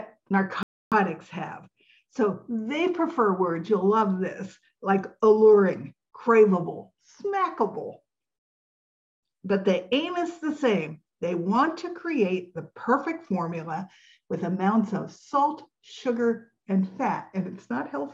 that narcotics have. So they prefer words, you'll love this, like alluring, craveable, smackable. But the aim is the same. They want to create the perfect formula with amounts of salt, sugar, and fat. And it's not healthy